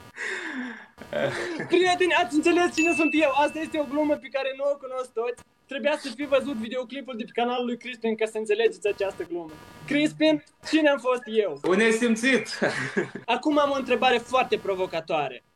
Prieteni, ați înțeles cine sunt eu. Asta este o glumă pe care nu o cunosc toți. Trebuia să fi văzut videoclipul de pe canalul lui Crispin ca să înțelegeți această glumă. Crispin, cine am fost eu? Un simțit! Acum am o întrebare foarte provocatoare.